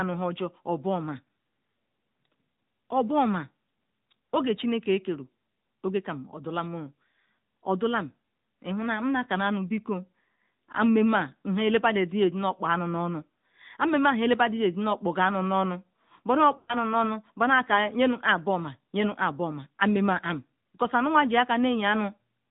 nu hunjor obanna oge chineke keru oddo lam odolam ihuma anmema han elabodon yin jinu kpoan nu onu banna kal ye nu am bomma ye nu bomma because anu wa ji ahan nu